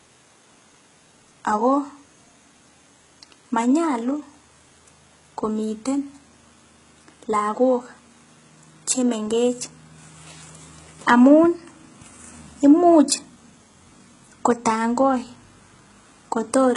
ago manyalu komiten lagok che mengech amun imuch kotangoi kotor